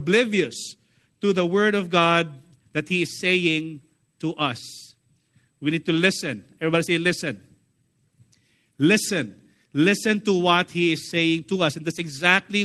oblivious to the Word of God that He is saying to us. We need to listen. Everybody say, listen. Listen. Listen to what he is saying to us. And that's exactly